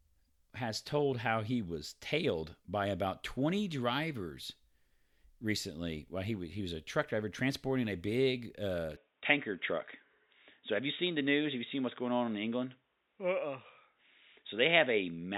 has told how he was tailed by about 20 drivers recently. Well, he was, he was a truck driver transporting a big uh, tanker truck. So, have you seen the news? Have you seen what's going on in England? Uh uh So, they have a